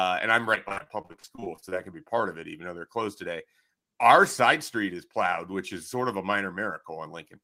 and I'm right by a public school, so that could be part of it, even though they're closed today. Our side street is plowed, which is sort of a minor miracle on Lincoln.